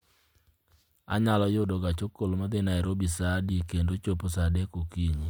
Anyalo yudo gach okolo ma dhi nairobi saa adi kendo chopo saa adek okinyi